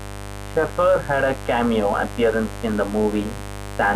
Sheffer had a cameo appearance in the movie "Stand